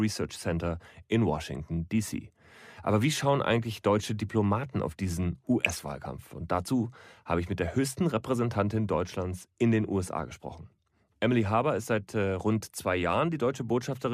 Research Center in Washington, DC. Aber wie schauen eigentlich deutsche Diplomaten auf diesen US-Wahlkampf? Und dazu habe ich mit der höchsten Repräsentantin Deutschlands in den USA gesprochen. Emily Haber ist seit äh, rund zwei Jahren die deutsche Botschafterin